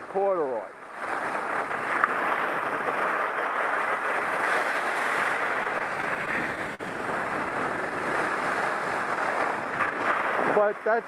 corduroy. But that's